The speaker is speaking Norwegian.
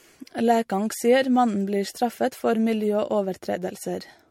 Lekang sier mannen blir straffet for miljøovertredelser.